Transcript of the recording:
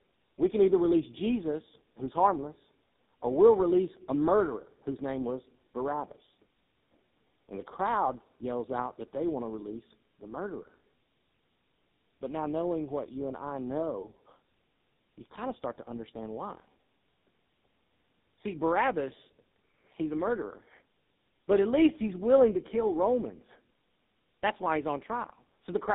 We can either release Jesus, who's harmless, or we'll release a murderer whose name was Barabbas. And the crowd yells out that they want to release the murderer. But now, knowing what you and I know, you kind of start to understand why. See, Barabbas, he's a murderer, but at least he's willing to kill Romans. That's why he's on trial. So the crowd